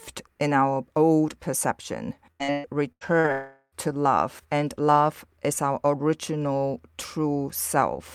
in our old perception and return to love. And love is our original true self.